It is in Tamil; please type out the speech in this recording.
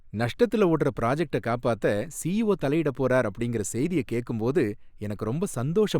நஷ்டத்தில ஓடற பிராஜக்ட்ட காப்பாத்த சிஈஓ தலையிடப்போறார் அப்படிங்கிற செய்திய கேக்கும்போது எனக்கு ரொம்ப சந்தோஷமாக